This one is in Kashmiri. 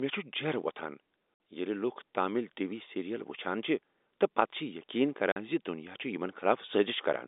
مےٚ چھ جیرہ وۄتھان ییٚلہ لکھ تامل ٹی۔ وی سیریل وٕچھان چھ تہٕ پتہٕ چھ یقین کران ز دنیا چھ یمن خلاف سٲزش کران۔